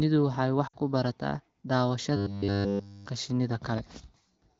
Shinnidu waxay wax ku barataa daawashada iyo raacitaanka shinnida kale.